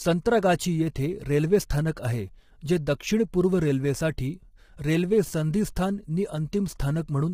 संत्रागाछी येथे रेल्वे स्थानक आहे जे दक्षिण पूर्व रेल्वेसाठी रेल्वे संधिस्थान नि अंतिम स्थानक म्हणून